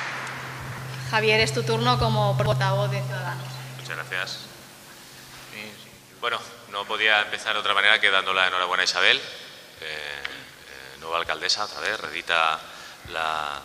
Javier, es tu turno como portavoz de Ciudadanos. Muchas gracias. Bueno, no podía empezar de otra manera que dándole la enhorabuena a Isabel, eh, nueva alcaldesa, otra vez, redita la,